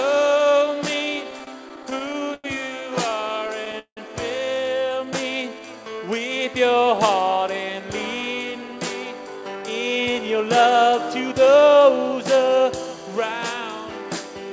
your love to those around.